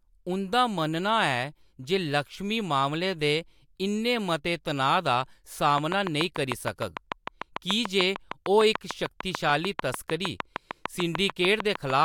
उंʼदा मन्नना ​​​​ऐ जे लक्ष्मी मामले दे इन्ने मते तनाऽ दा सामना नेईं करी सकग, की जे ओह्‌‌ इक शक्तिशाली तस्करी सिंडिकेट दे खलाफ